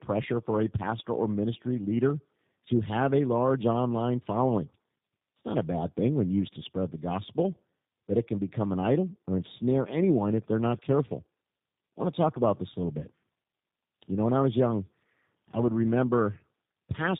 pressure for a pastor or ministry leader to have a large online following. It's not a bad thing when used to spread the gospel, but it can become an idol or ensnare anyone if they're not careful. I want to talk about this a little bit. You know, when I was young, I would remember pastor